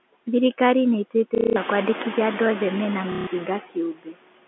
Thirikari nĩĩtuĩte itua kwandĩkithia andũ othe mena mĩcinga kĩũmbe